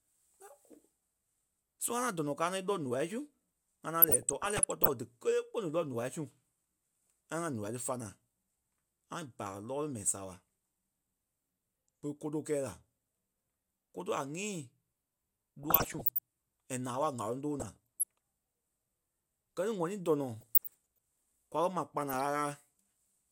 ɓa- sɔ́ya dɔnɔ kaa nɔ e lɔ́ noa su ŋa ŋaŋ lɛɛ tɔɔ ŋa lɛ́ɛ kpɔ́ tɔɔ díkelee kpîŋ dí lɔ́ noa su. ŋa lí ŋa noa ti fana. ŋa baa lɔɔlu mɛi saaɓa ɓé kóto kɛɛ la. Kóto a nyîi loa su and naa ɓé a ŋ̀áloŋ tóo naa. Gɛ ni ŋɔni dɔnɔ kwa kɛ̀ ma kpana-ɣaɣála.